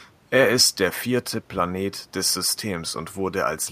Er ist der vierte Planet des Systems und wurde als